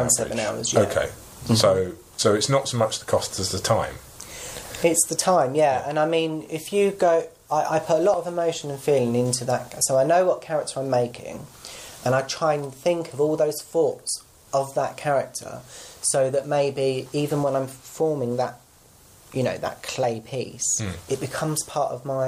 seven hours. Yeah. Okay, mm-hmm. so so it's not so much the cost as the time. It's the time, yeah. And I mean, if you go, I, I put a lot of emotion and feeling into that. So I know what character I'm making, and I try and think of all those thoughts of that character, so that maybe even when I'm forming that, you know, that clay piece, mm. it becomes part of my,